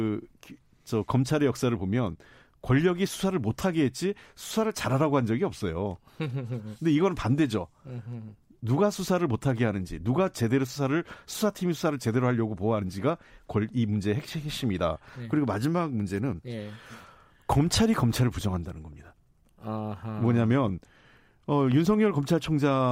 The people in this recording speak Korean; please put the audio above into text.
그저 검찰의 역사를 보면 권력이 수사를 못하게 했지 수사를 잘하라고 한 적이 없어요. 근데 이건 반대죠. 누가 수사를 못하게 하는지, 누가 제대로 수사를 수사팀이 수사를 제대로 하려고 보호하는지가 이 문제의 핵심이다. 예. 그리고 마지막 문제는 예. 검찰이 검찰을 부정한다는 겁니다. 아하. 뭐냐면 어, 윤석열 검찰총장은